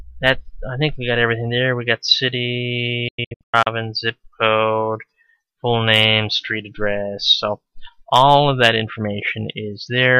that I think we got everything there. We got city, province, zip code, full name, street address. So all of that information is there.